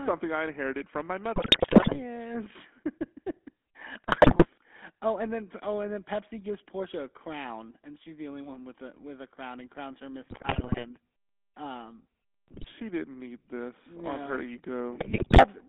fun. something I inherited from my mother. Science. Um, oh. and then oh, and then Pepsi gives Porsha a crown, and she's the only one with a with a crown, and crowns her Miss Thailand. Um, she didn't need this yeah. on her ego. Pep,